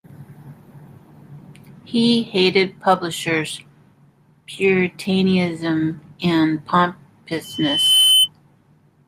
He hated publishers, puritanism and pompousness.